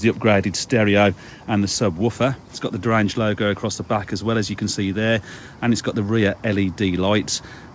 the upgraded stereo and the subwoofer. It's got the Deranged logo across the back as well as you can see there. And it's got the rear LED lights